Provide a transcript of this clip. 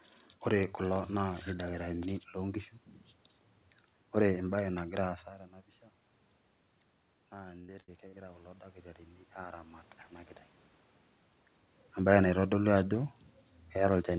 Oore kulo naa ildaktarini lonkishu, oore embaye nagir aasa tena pisha naa inchere kulo dakitarini aramat eena kiteng. Embaye naitodolu aajo keetaa olchani